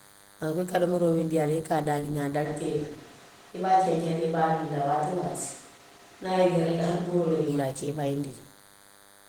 le i ka domoroo miŋ diyaa la, a dalite i la, i be a kenkeŋ na, i be a dundi la waati waati niŋ a je reki aniŋ booloo je i bulu a ka i bayindi le.